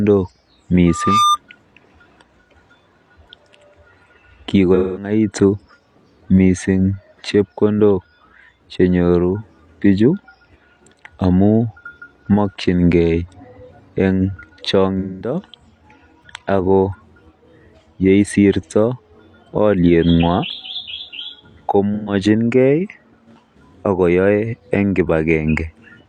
mising. Kikochang'aitu mising chepkondok chenyoru bichu amu mokyingei eng chong'indo ako yeiirtoi olieng'wa komwojingei akoyoei eng kipagenge